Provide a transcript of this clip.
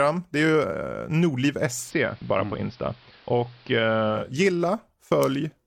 Det är ju nordliv.se bara mm. på Insta. Och eh, gilla, följ